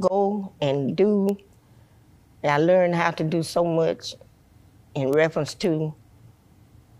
go and do and I learned how to do so much in reference to